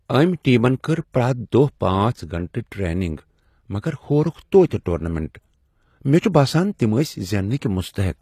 أمۍ ٹیمن کٔر پریتھ دۄہ پانژھ گٲنٛٹہٕ ٹریننگ مگر ہورکھ توتہ ٹورنامنٹ مےٚ چھ باسان تِم ٲسۍ زیننٕکۍ مستحق